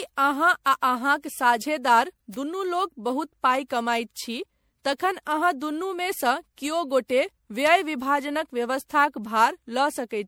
अहाँ आ अहाँक साझेदार दुनूलोक बहुत पाइ कमाइत छी तखन अहाँ दुनुमे सँ कियो गोटे व्यय विभाजनक व्यवस्थाक भार लऽ सकैत